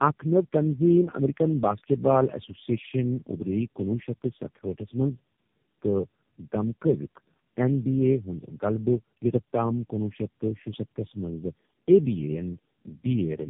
اکھ نئو تنظیٖم، American basketball association اُبرے کنوہُ شیتھ تہٕ ستہأٹھ منٛز تہٕ دھمکٲوٕکھ این بی اے ہُنٛد غلبہٕ یۄتت تام کنۄہ شیتھ تہٕ شُسَتتھ منٛز A B A N B A